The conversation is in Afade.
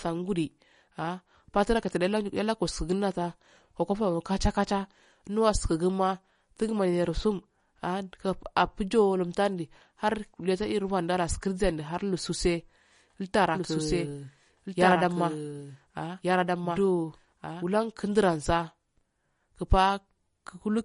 wasaundi ahh, batulakatulakude lakusungun lattai, go kotowangin kaxha-kacha nuwas kiginma tungumo hersum. ahhandik apujolumtundi har lesusee larakui yaradamma ahh do wulakinduransa lai pawuluki